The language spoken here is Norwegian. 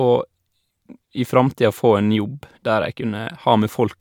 Og i framtida få en jobb der jeg kunne ha med folk